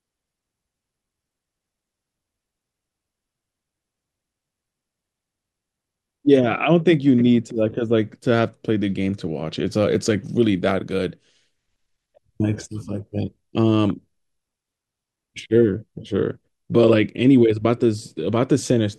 yeah I don't think you need to like because like to have played the game to watch it. it's uh, it's like really that good like stuff like that um Sure, sure. But like, anyways, about this about the Sinners